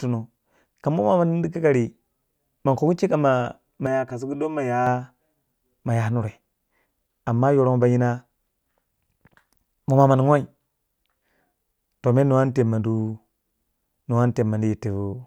yitono kam mwa ma nindi kikari mmakogu chika ma ma ya kasugu don ma ya nure amma yoron ba nyina mo mwa ma ninguwi toh mer mo a tem mo do mo an temmo